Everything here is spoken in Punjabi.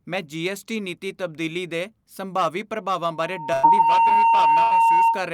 ਮੈਂ ਜੀ.ਐਸ.ਟੀ. ਨੀਤੀ ਤਬਦੀਲੀ ਦੇ ਸੰਭਾਵੀ ਪ੍ਰਭਾਵਾਂ ਬਾਰੇ ਡਰ ਦੀ ਵਧ ਰਹੀ ਭਾਵਨਾ ਮਹਿਸੂਸ ਕਰ